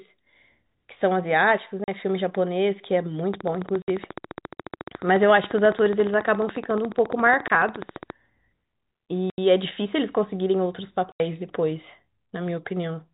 que são asiáticos, né? Filme japonês, que é muito bom, inclusive. Mas eu acho que os atores, eles acabam ficando um pouco marcados. E é difícil eles conseguirem outros papéis depois, na minha opinião.